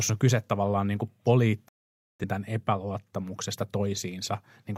tuossa on kyse tavallaan niin kuin poliittisen kentän epäluottamuksesta toisiinsa, niin